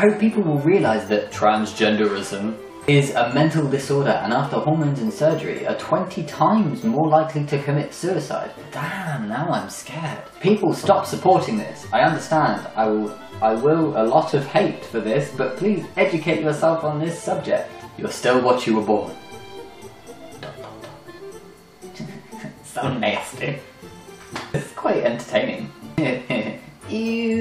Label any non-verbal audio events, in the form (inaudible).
hope people will realise that transgenderism is a mental disorder and after hormones and surgery are 20 times more likely to commit suicide. Damn, now I'm scared. People stop supporting this. I understand. I will I will a lot of hate for this, but please educate yourself on this subject. You're still what you were born. (laughs) so nasty. It's quite entertaining. (laughs)